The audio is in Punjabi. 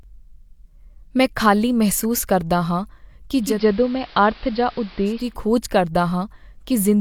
ਮੈਂ ਖ਼ਾਲੀ ਮਹਿਸੂਸ ਕਰਦਾ ਹਾਂ ਕੀ ਜਦੋਂ ਮੈਂ ਅਰਥ ਜਾਂ ਉਦੇਸ਼ ਦੀ ਖੋਜ ਕਰਦਾ ਹਾਂ ਕੀ ਜ਼ਿੰਦਗੀ